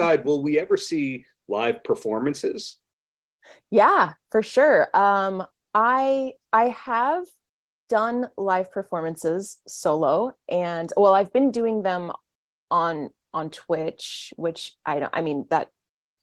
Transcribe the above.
Guide, will we ever see live performances? Yeah, for sure. Um, I I have done live performances solo and well, I've been doing them on on Twitch, which I don't I mean that